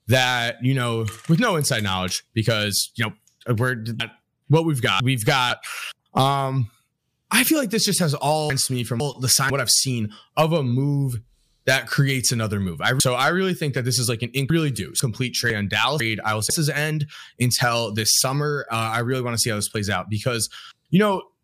that you know, with no inside knowledge, because you know we're we've got what we've got. Um, I feel like this just has all the signs to me from what I've seen of a move that creates another move. I really do. So I really think that this is like an incomplete trade. I will say on Dallas's end until this summer. Uh, I really want to see how this plays out because you know